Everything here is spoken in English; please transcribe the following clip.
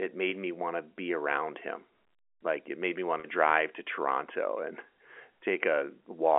it made me want to be around him. Like it made me want to drive to Toronto and take a walk